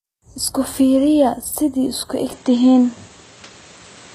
Isfiriya sidhaa isku eghtixin.